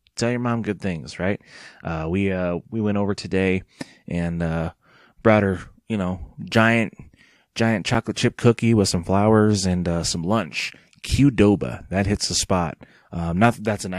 tell your mom good things, right? Uh, we uh, we went over today and uh, brought her, you know, giant giant chocolate chip cookie with some flowers and uh, some lunch Qdoba. That hits the spot. Um, not that that's an